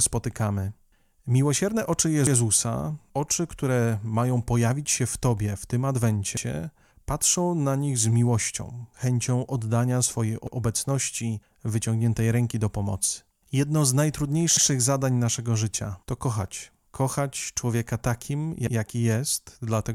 spotykamy. Miłosierne oczy Jezusa, oczy, które mają pojawić się w Tobie w tym adwencie, patrzą na nich z miłością, chęcią oddania swojej obecności, wyciągniętej ręki do pomocy. Jedno z najtrudniejszych zadań naszego życia to kochać kochać człowieka takim, jaki jest, dlatego